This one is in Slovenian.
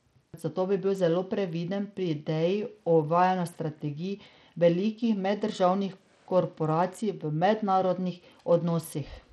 Zato bi bil zelo previden pri ideji o uvajanju strategij velikih meddržavnih korporacij v mednarodnih odnosih.